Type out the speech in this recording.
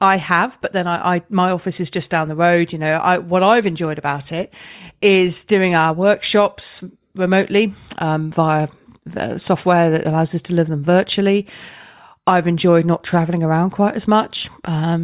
I have, but then I, I my office is just down the road. You know, I, what I've enjoyed about it is doing our workshops remotely um, via software that allows us to live them virtually. I've enjoyed not traveling around quite as much. Um,